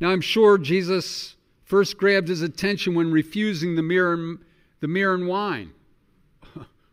Now, I'm sure Jesus first grabbed his attention when refusing the myrrh and, the myrrh and wine.